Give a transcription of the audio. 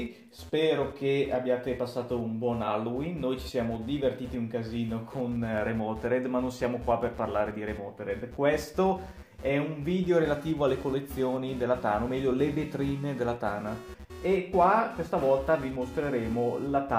spero che abbiate passato un buon Halloween, noi ci siamo divertiti un casino con eh, Remotered, ma non siamo qua per parlare di Remotered, questo è un video relativo alle collezioni della Tana, o meglio le vetrine della Tana e qua questa volta vi mostreremo l'Atari,